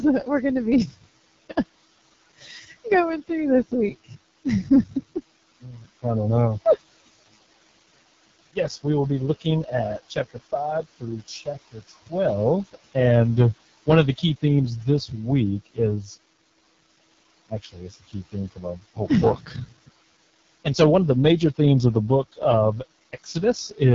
what we're going to be going through this week. mm, I don't know. Yes, we will be looking at chapter 5 through chapter 12. And one of the key themes this week is actually, it's a key theme for the whole book. and so, one of the major themes of the book of Exodus